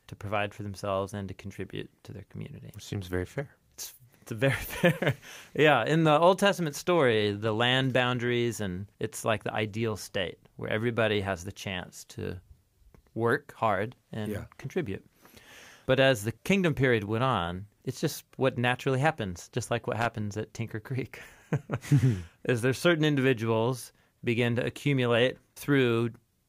to provide for themselves and to contribute to their community. Which seems very fair. It's, it's very fair. yeah, in the Old Testament story, the land boundaries and it's like the ideal state where everybody has the chance to work hard and yeah. contribute. But as the kingdom period went on, it's just what naturally happens, just like what happens at Tinker Creek. is there certain individuals begin to accumulate through